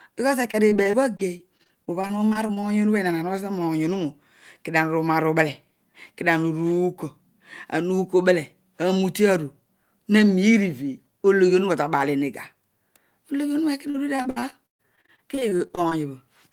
cus ekaar ebeeh agery ibha ana uroaar roony ohuroa bhehaan ahoghozina po kedio awa uru naar ubehu kedio ana uru koor ubele amute aru harough rivigh ologhi owuroa tabaalimigal ologhi owuroa ekoma oruedio abaal keghe ony obho